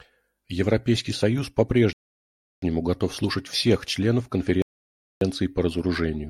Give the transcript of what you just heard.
Европейский союз по-прежнему готов слушать всех членов Конференции по разоружению.